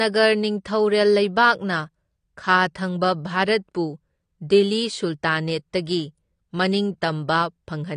ꯅꯤꯡꯊꯧꯔꯦꯜ ꯂꯩꯕꯥꯛꯅ ꯈꯥ ꯊꯪꯕ ꯚꯥꯔꯠꯄꯨ ꯗꯤꯜꯂꯤ ꯁꯨꯜꯇꯥꯅꯦꯠꯇꯒꯤ ꯃꯅꯤꯡꯇꯝꯕ